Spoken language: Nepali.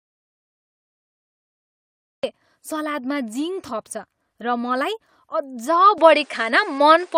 सलादमा जिङ थप्छ र मलाई अझ बढी खान मन पर्छ।